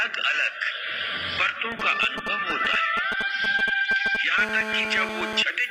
अलग अलग परतों का अनुभव होता है यहाँ तक कि जब वो छठे